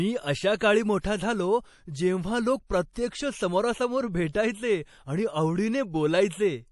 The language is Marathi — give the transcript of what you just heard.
मी अशा काळी मोठा झालो, जेव्हा लोक प्रत्यक्ष समोरासमोर भेटायचे आणि आवडीने बोलायचे.